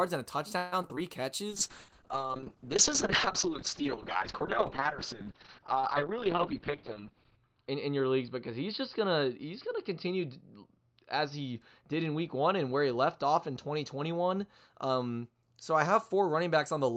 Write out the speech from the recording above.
and a touchdown, three catches. Um, this is an absolute steal, guys. Cordarrelle Patterson. Uh, I really hope you picked him in, in your leagues because he's just gonna he's gonna continue as he did in Week One and where he left off in 2021. Um, so I have four running backs on the